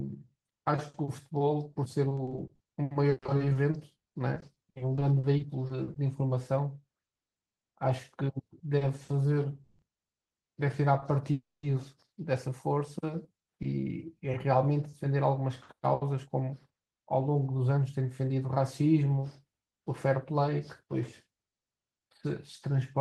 e acho que o futebol, por ser o, o maior evento, né, e um grande veículo de, de informação, acho que deve fazer, deve tirar partido dessa força e, e realmente defender algumas causas, como ao longo dos anos tem defendido o racismo, o fair play, que depois se, se transporta